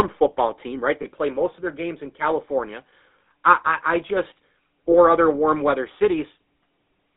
football team, right? They play most of their games in California. I, I, I just, or other warm weather cities.